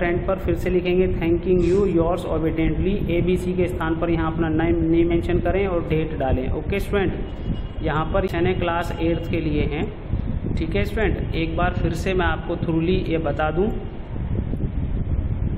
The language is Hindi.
हैंड पर फिर से लिखेंगे thanking you yours obediently A B C के स्थान पर यहाँ अपना नेम नेम मैंशन करें और डेट डालें ओके स्टूडेंट यहाँ पर एप्लीकेशन है क्लास एट्थ के लिए हैं ठीक है स्टूडेंट एक बार फिर से मैं आपको थ्रूली ये बता दूँ